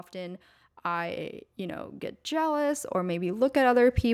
often I, you know, get jealous or maybe look at other